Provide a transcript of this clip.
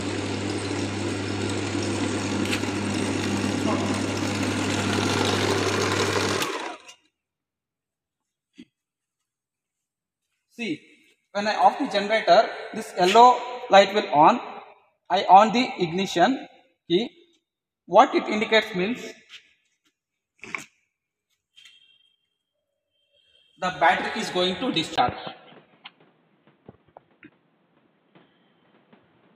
See, when I off the generator, this yellow light will on I on the ignition key. What it indicates means the battery is going to discharge.